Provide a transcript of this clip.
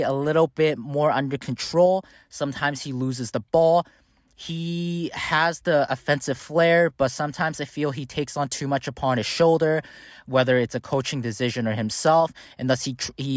a little bit more under control. Sometimes he loses the ball. He has the offensive flair, but sometimes I feel he takes on too much upon his shoulder, whether it's a coaching decision or himself, and thus he tr-